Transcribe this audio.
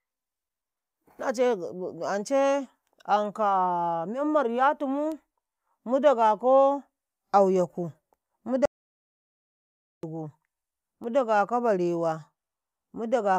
ance ankaaaa men ma riyatumu, mu daga ka auyaku, mu gwandugo, mu dagako bare wa, mudagako